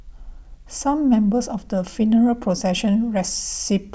some members of the funeral procession by